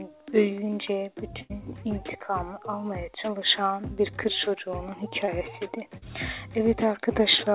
büyüyünce bütün intikamı almaya çalışan bir kır çocuğunun hikayesiydi. Evet arkadaşlar